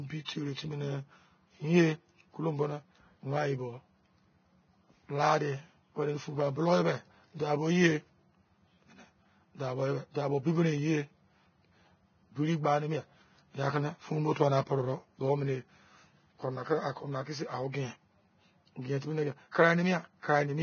mu bi taro timi ne inye kolo mu bono wi bo la de were fun ka bulou be dau bo inye ene dau bo bibirin inye biri gba mene ya keme fun bo tuwa ka perero bo amene ye kona ke kona kise oge mien timi ne krai nimi